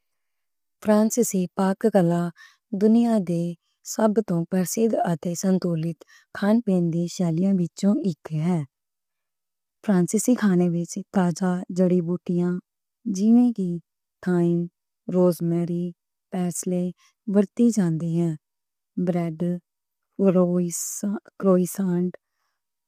فرانسیسی پاک کلا دنیا دی سب تو پیچیدہ اتے سنکلت کھان پین دیاں شیلیاں وچ اک ہے۔ فرانسیسی کھانے وچ تازہ جڑی بوٹیاں جیویں تھائم، روزمیری، پارسلے ورتی جاندیاں ہن۔ بریڈ